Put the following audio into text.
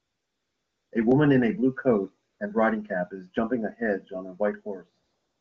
A woman in a blue coat and riding cap is jumping a hedge on a white horse